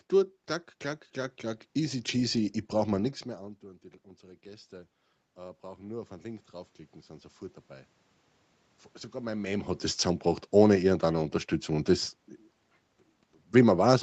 tut, klack, klack, klack, klack, easy cheesy, ich brauche mir nichts mehr antun. Die, unsere Gäste äh, brauchen nur auf einen Link draufklicken, sind sofort dabei. Sogar mein Mem hat das zusammengebracht, ohne irgendeine Unterstützung. Und das, wie man weiß,